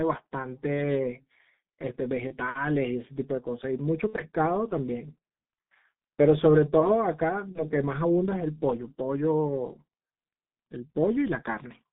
bastante este, vegetales y ese tipo de cosas, y mucho pescado también. Pero sobre todo acá lo que más abunda es el pollo, pollo, el pollo y la carne,